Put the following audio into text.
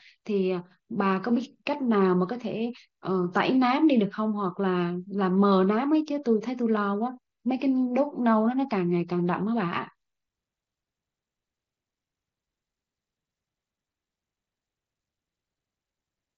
thì à, bà có biết cách nào mà có thể ờ, tẩy nám đi được không hoặc là làm mờ nám ấy chứ tôi thấy tôi lo quá mấy cái đốt nâu đó nó càng ngày càng đậm á bà